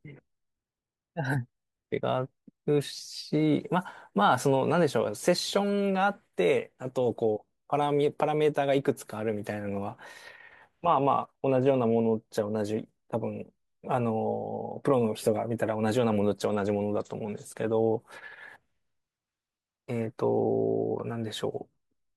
違うし、まあ、まあ、その、なんでしょう、セッションがあって、あと、こう、パラミ、パラメーターがいくつかあるみたいなのは、まあまあ、同じようなものっちゃ同じ、多分、あのー、プロの人が見たら同じようなものっちゃ同じものだと思うんですけど、えっと、なんでしょう、